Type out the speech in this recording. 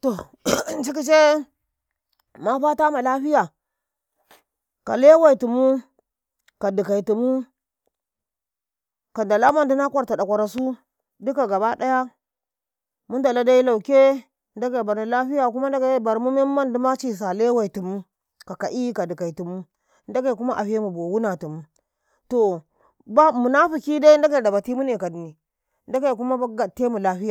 ance ki cai ma fata lafiya ka lewai tumu ka dikaitumu ka ndala mandi na kwartau ɗa kwarsu munda lau yauke ndage barmu memmandi mala bara waɗa a ɗewaitumu kaka'i ka dikaitu mu, ndage afemu bo wanatu mu ndage rayes e manzai ka dumu, ndage gattemu